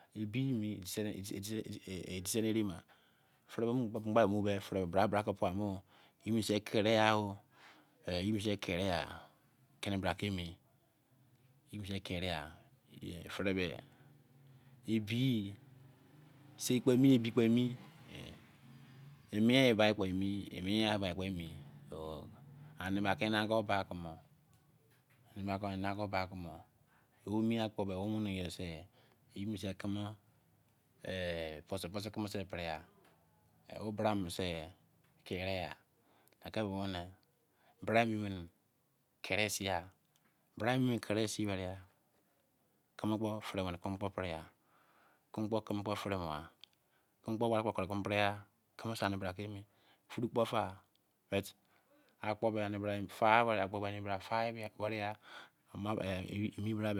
ya bime edisade erema feri me im gbe feri bra bra ka pa mor. ye be isei kere ya wo. kene bra kemi yebose kerewa, feri ba. ye- ebi sei kpo mi ebi kpo ermi. mien gbo kpo emi iniengha kpo erm. ena- keena ango bakum. ono- mie akpo yemiesei posi posi kemosi pereya. o ni bra keren- bra mi keresi ya keme kpo fere wene kemekpa parewa. keme kpo kemo- kpo ferema ria, keme kpo ware ke tari keme kpo parya. ye bo sei emi bra kemi. furu kpo fai akpo mien fa ware, keme